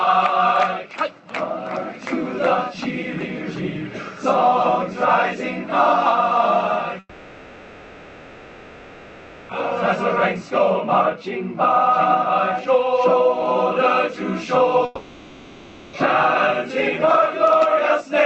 hike. Hike to the cheerleader, cheer. Songs rising high. as the ranks go marching by, shoulder to shoulder, chanting our glorious